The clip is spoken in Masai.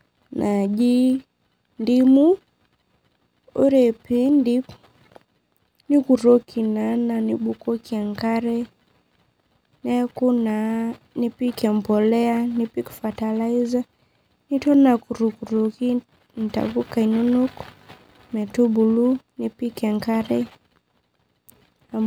naji ndimu ore pindip nikutoki ashu nibukoki enkare neaku naa nipik empollea nipik niton akutoli ntapuka inonok nipik enkare